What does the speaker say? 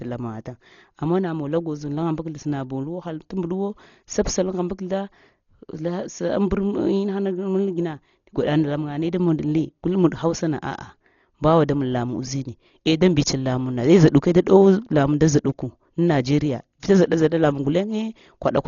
lan matan ama namuwa la gwozo la ham bakzla snabolluwo hal tmɗwo sab sal aŋ hambak zla la sa aŋ bar an inahanaŋ gina gwaɗa lamuanee da munilee gul mɗa hausana a'ah mbawa da lamaŋ uzini əh da mbistal laman na i əh zaɗuke da-ɗo lamaŋ da zaɗuku aŋ nageriya vita zaɗa-zaɗa lamaŋ guuleŋə